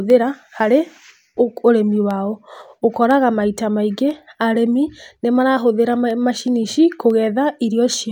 kũhũthĩra harĩ, ũ ũrĩmi wao. Ũkoraga maita maingĩ, arĩmi, nĩmarahũthĩra ma macini ici, kũgetha irio ciao,